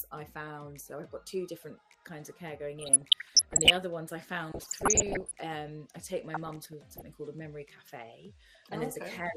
i found so i've got two different kinds of care going in. And the other ones I found through, um, I take my mum to something called a memory cafe, and okay. a care